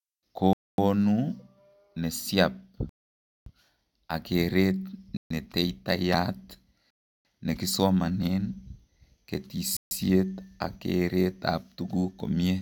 Koonu nesiap, ak kereet netetaiyat nekisomanen, ketisiet ak kereet ab tugk komiee